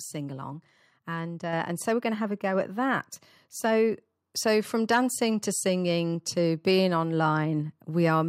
sing along, and uh, and so we're going to have a go at that. So. So, from dancing to singing to being online, we are